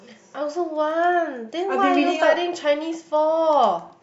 I also want then what are you fighting Chinese for